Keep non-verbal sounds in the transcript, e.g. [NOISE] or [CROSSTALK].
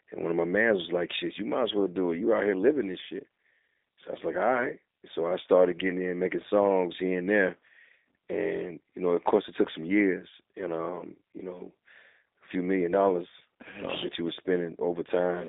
And one of my mans was like, "Shit, you might as well do it. You out here living this shit." So I was like, "All right." So I started getting in, making songs here and there, and you know, of course, it took some years and um, you know, a few million dollars uh, [LAUGHS] that you were spending over time.